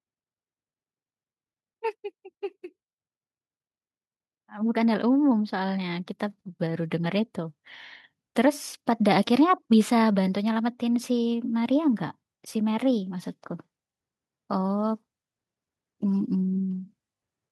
Bukan hal umum soalnya. Kita baru dengar itu. Terus pada akhirnya bisa bantu nyelamatin si Maria nggak? Si Mary maksudku. Oh, mm-mm.